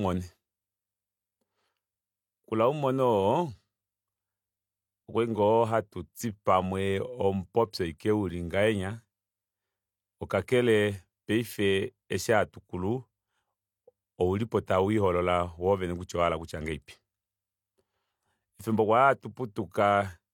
umone kula umone oo okwali ngoo hatuti pamwe omupopyo ashike uli ngahenya okakele paife eshi hatukulu oulipo tawiiholola woovene kutya owahala okutya ngahelipi efimbo kwali hatu putuka